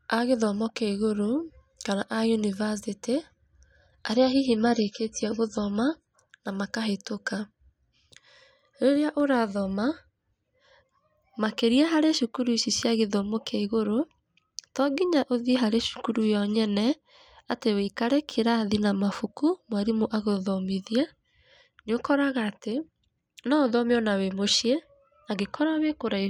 a gĩthomo kĩa igũrũ kana a unibacĩtĩ, arĩa hihi marĩkĩtie gũthoma na makahĩtũka. Rĩrĩa ũrathoma makĩria harĩ cukuru ici cia gĩthomo kĩa igũrũ, to nginya ũthiĩ harĩ cukuru yo nyene atĩ ũikare kĩrathi na mabuku mwarimũ agũthomithie. Nĩ ũkoraga atĩ no ũthome ona wĩ mũciĩ angĩkorwo wĩ kũraihu,